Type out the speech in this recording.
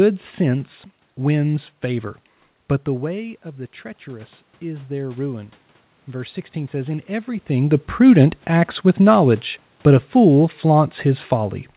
Good sense wins favor, but the way of the treacherous is their ruin. Verse 16 says, In everything the prudent acts with knowledge, but a fool flaunts his folly.